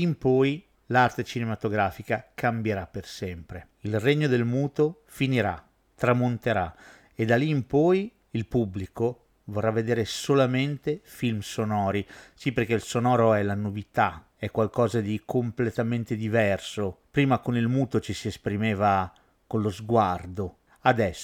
in poi l'arte cinematografica cambierà per sempre. Il regno del muto finirà, tramonterà e da lì in poi il pubblico vorrà vedere solamente film sonori. Sì, perché il sonoro è la novità, è qualcosa di completamente diverso. Prima con il muto ci si esprimeva con lo sguardo, adesso